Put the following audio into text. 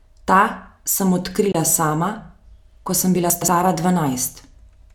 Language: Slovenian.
Ta sem odkrila sama, ko sem bila stara dvanajst.